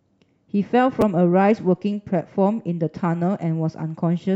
he fell from a raise working platform in the tunnel and was unconscious